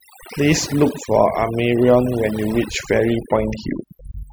Please Look For Amarion when YOU REACH Fairy Point Hill